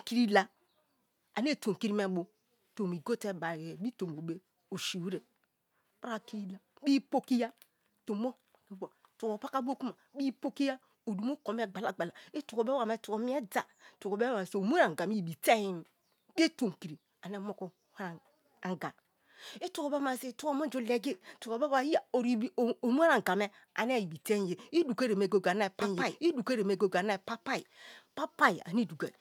kiri la anne toukii me bu tomi gote bai bi tombo be̠ ocai wire, bra kri la, bi pokiya tabo puka bo kuma bi pokiya, o dumo kin mi gbala gbala, itubo be̠ wa me tawo mie da, tubo be̠ wa o mue anga me ibi teim be tom kri ame̠ mo ku wa angai, itubo be wa nui ju legi tubo be̠ ba ya omu ari anga me ane̠ ibitein ye, idugo ariye mi goye goye ane pa pai papai ane idugoai.